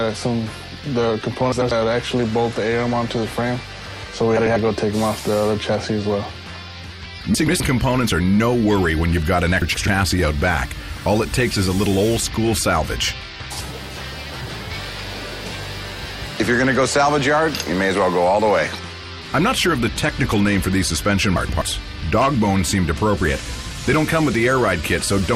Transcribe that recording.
uh, some the components that actually bolt the A-arm onto the frame, so we had to go take them off the other chassis as well. Missing components are no worry when you've got an extra chassis out back. All it takes is a little old school salvage. If you're going to go salvage yard, you may as well go all the way. I'm not sure of the technical name for these suspension parts. Dog bone seemed appropriate. They don't come with the air ride kit, so don't